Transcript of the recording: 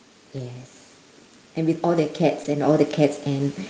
yes and with all the cats and all the cats and